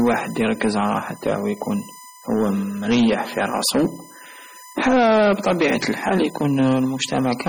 واحد يركز على الراحة التاعو يكون هو مريح في راسو ح- بطبيعة الحال حيطون مجتمع